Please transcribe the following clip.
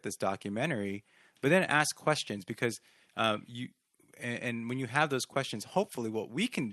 this documentary, but then ask questions because um, you and, and, when you have those questions, hopefully what we can